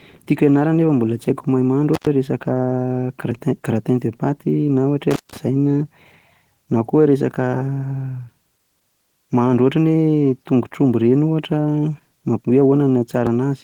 tiako hianarana anefa mbola tsy haiko mahay mahandro, hoe resaka gratin gratin de pates na ohatra lasagne, na koa hoe resaka, mahandro ohatrany hoe tongotr'omby ireny ohatra hoe ahoana no ahatsara an'azy.